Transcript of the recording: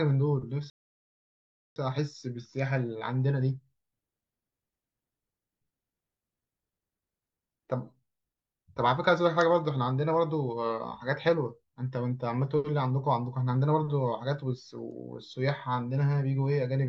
من دول نفسي احس بالسياحه اللي عندنا دي طب طب على فكره عايز اقول لك حاجه برضه احنا عندنا برضه آه، حاجات حلوه انت انت عمال تقول لي عندكم عندكم احنا عندنا برضه حاجات والس- والسياح عندنا هنا بيجوا ايه اجانب